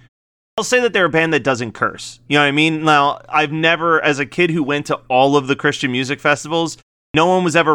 I'll say that they're a band that doesn't curse. You know what I mean? Now, I've never, as a kid who went to all of the Christian music festivals, no one was ever